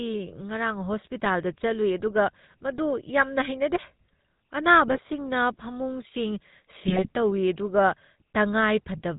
ꯑꯩ ꯉꯔꯥꯡ ꯍꯣꯁꯄꯤꯇꯥꯜꯗ ꯆꯠꯂꯨꯏ ꯑꯗꯨꯒ ꯃꯗꯨ ꯌꯥꯝꯅ ꯍꯩꯅꯗꯦ꯫ ꯑꯅꯥꯕꯁꯤꯡꯅ ꯐꯃꯨꯡꯁꯤꯡ ꯁꯦꯌꯔ ꯇꯧꯏ ꯑꯗꯨꯒ ꯇꯉꯥꯏꯐꯗꯕ